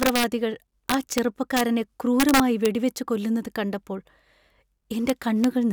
മതതീവ്രവാദികൾ ആ ചെറുപ്പക്കാരനെ ക്രൂരമായി വെടിവച്ചുകൊല്ലുന്നത് കണ്ടപ്പോൾ എന്‍റെ കണ്ണുകൾ